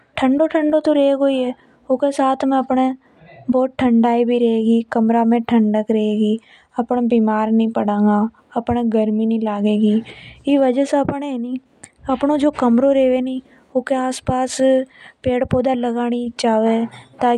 न कमरा के आस पास पेड़ पौधा लगानी चावे